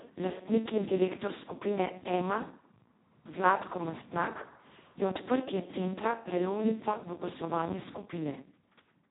lastnik in direktor Skupine Ema Zlatko Mastnak, je odprtje centra prelomnica v poslovanju skupine.